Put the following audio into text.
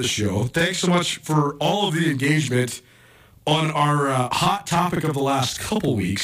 show, thanks so much for all of the engagement on our uh, hot topic of the last couple weeks,